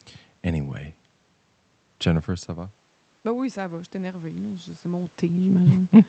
Anyway, Jennifer, ça va? Ben oui, ça va. Je suis énervée. C'est mon thé, j'imagine.